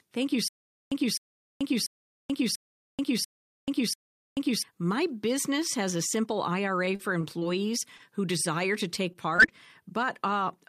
Thank you so My business has a simple IRA for employees who desire to take part, but uh,